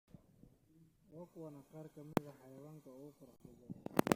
Waa kuwan qaar ka mid ah xayawaanka ugu quruxda badan.